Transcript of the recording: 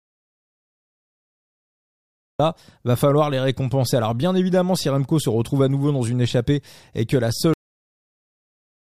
garçons-là, va falloir les récompenser. Alors bien évidemment, si Remco se retrouve à nouveau dans une échappée et que la seule